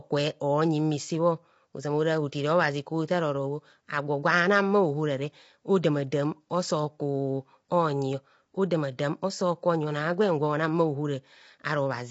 onyi mme sebho ozama ora hotere obhazi kwota oro agwo gwa nam bha ohorare odama dam oso ku onyi odama dam oso kw onyi ono a'gwen gwo nam bha ohora ara obhazio.